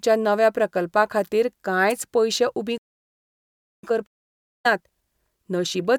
नव्या प्रकल्पाखातीर कांयच पयशे उबीं करपाक नात, नशीबच